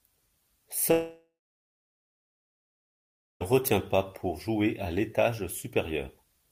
Seulement retient pas pour jouer à l'étage supérieur.